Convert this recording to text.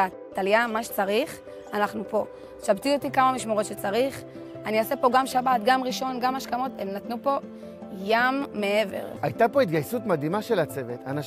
טליה, מה שצריך, אנחנו פה. שבתי אותי כמה משמורות שצריך, אני אעשה פה גם שבת, גם ראשון, גם השכמות, הם נתנו פה ים מעבר. הייתה פה התגייסות מדהימה של הצוות. אנשים